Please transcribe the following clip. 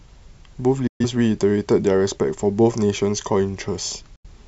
both leaders reiterated their respect for both nation's core interests